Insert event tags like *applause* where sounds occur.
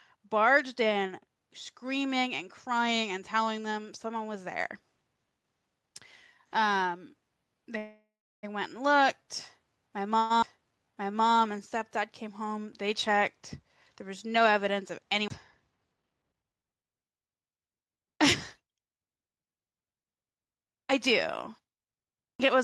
barged in, screaming and crying and telling them someone was there. Um, they went and looked. My mom and stepdad came home. They checked. There was no evidence of anyone *laughs* I do. it was